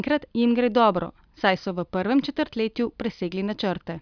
jim gre dobro, saj so v prvem četrtletju presegli načrte.